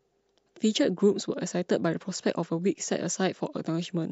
featured groups were excited by the prospect of a week set aside for acknowledgement